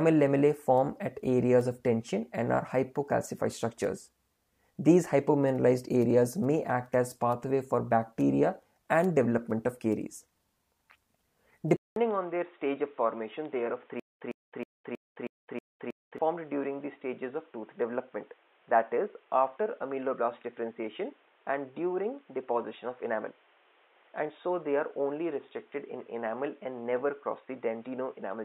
lamellae form at areas of tension and are hypocalcified structures. These hypomineralized areas may act as pathway for bacteria and development of caries. Depending on their stage of formation, they are of three formed during the stages of tooth development, that is, after ameloblast differentiation and during deposition of enamel. And so they are only restricted in enamel and never cross the dentino-enamel